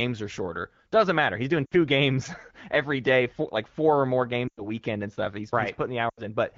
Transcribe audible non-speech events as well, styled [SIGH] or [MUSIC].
games are shorter. Doesn't matter. He's doing two [LAUGHS] games [LAUGHS] every day, four, like four or more games weekend and stuff. He's, right. he's putting the hours in. But,